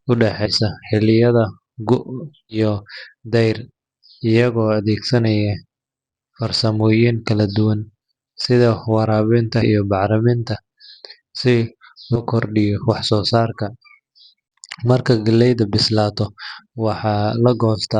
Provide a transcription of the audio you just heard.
u dhexeysa xilliyada gu’ iyo dayr, iyagoo adeegsanaya farsamooyin kala duwan sida waraabinta iyo bacriminta si kordhiyo wax soo saarka. Marka galleydu bislaato, waxaa la goostaa